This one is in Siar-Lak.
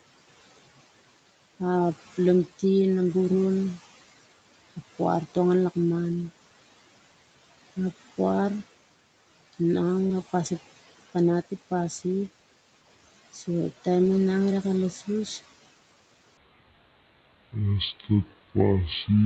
lamtin a puar tong lakman. a puar e nang ep fanat i pasi, taem na e nang irak el asus, iah a pas i